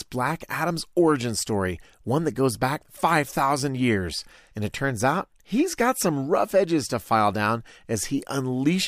Black Adam's origin story, one that goes back 5,000 years. And it turns out he's got some rough edges to file down as he unleashes